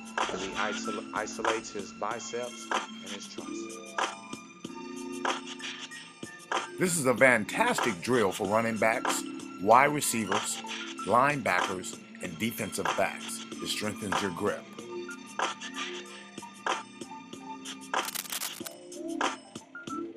as he isol isolates his biceps and his triceps. This is a fantastic drill for running backs, wide receivers, linebackers, and defensive backs. It strengthens your grip.